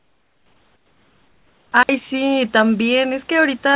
Ay, sí, también. Es que ahorita